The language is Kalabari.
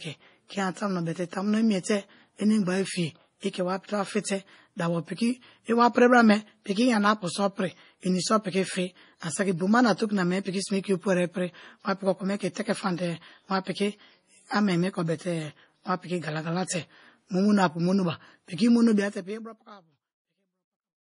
ke kiniyana tamuno bete, tamuno imiete eneme gba be fiye i ke wa pirite wa fite, dabo piki i wa pribrame piki yana-a apu so pri ini so piki fi ani saki boma na tokini na meni sine i opu ane pri wa piki okome ke teke fam te wa piki amen me ke obete-e wa piki gala-gala te, mu mono apu mu monoba piki monobia te piki bro pakaba apu piki bro pakaba